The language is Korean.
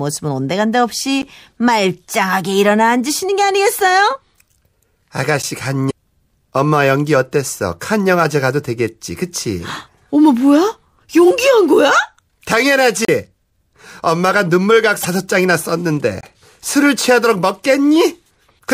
모습은 온데간데 없이 말짱하게 일어나 앉으시는 게 아니겠어요? 아가씨 갔냐? 엄마 연기 어땠어? 칸영 아재 가도 되겠지, 그치? 어머 뭐야? 연기한 거야? 당연하지. 엄마가 눈물 각서를 다섯 장이나 썼는데 술을 취하도록 먹겠니?